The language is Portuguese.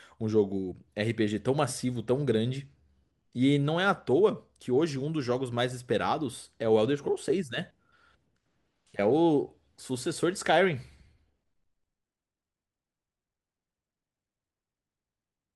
um jogo RPG tão massivo, tão grande. E não é à toa que hoje um dos jogos mais esperados é o Elder Scrolls 6, né? Que é o sucessor de Skyrim.